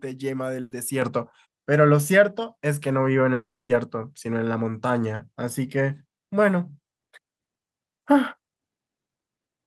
yema del desierto. Pero lo cierto es que no vivo en desierto, sino en la montaña. Así que, bueno, ah,